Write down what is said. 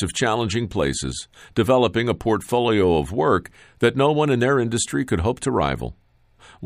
of challenging places, developing a portfolio of work that no one in their industry could hope to rival.